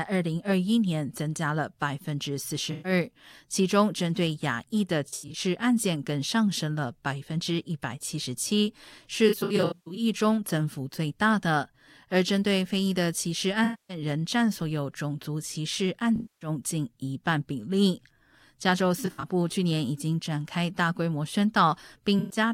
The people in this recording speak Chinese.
二零二一年增加了百分之四十二，其中针对亚裔的歧视案件更上升了百分之一百七十七，是所有族裔中增幅最大的。而针对非裔的歧视案仍占所有种族歧视案中近一半比例。加州司法部去年已经展开大规模宣导，并加